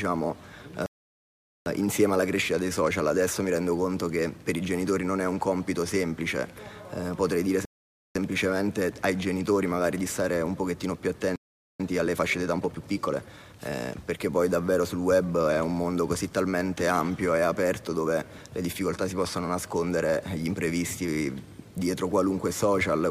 diciamo eh, insieme alla crescita dei social. Adesso mi rendo conto che per i genitori non è un compito semplice, eh, potrei dire semplicemente ai genitori magari di stare un pochettino più attenti alle fasce d'età un po' più piccole. Eh, perché poi davvero sul web è un mondo così talmente ampio e aperto dove le difficoltà si possono nascondere, gli imprevisti dietro qualunque social,